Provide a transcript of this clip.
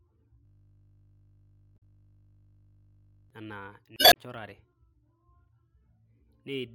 anaa nkichorare . Nidim